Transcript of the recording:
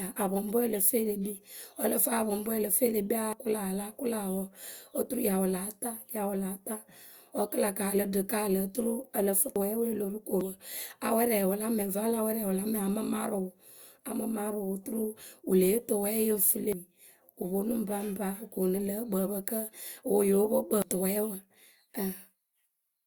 apɔŋpwe ǝ lǝ fɨ e le kpii wǝ́ ǝ lǝ fɨ apɔŋwe ǝ lǝ fɨ e le kpii wǝ́ kʊla, a láa kʊla wǝǝ, oturu ya wǝ láa ta ya wǝ láa ta. Wǝ́ kɨ la kaalɨ ɖɨkaalǝ oturu ǝ lǝ fɨ tʊwɛɛwe olo ru koruwǝ a mɨ wɛrɛ wǝ la mɛŋwǝ. Vǝ́ a la wɛrɛ wǝ la mɛŋwǝ a mɨ marǝ wǝ a mɨ marǝ wǝ oturu wǝ le yee tʊwɛɛ yǝ ŋ fɨ le wii. Wǝ ponu ŋpaŋpa wǝ koonu ŋlǝ ǝkpǝǝpǝ kǝ́ wŋ wǝ wǝ́ yóo pwo kpǝǝtʊwɛɛwǝ ǝŋ.